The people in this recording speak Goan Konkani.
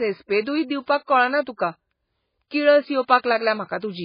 रेस्पेदूय दिवपाक कळना तुका. किळस येवपाक लागल्या म्हाका तुजी.